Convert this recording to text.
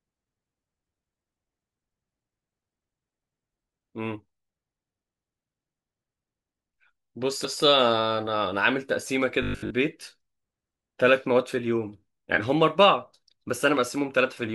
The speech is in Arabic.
امم بص لسه انا انا عامل تقسيمه كده في البيت ثلاث مواد في اليوم يعني هم اربعه بس انا مقسمهم ثلاثه في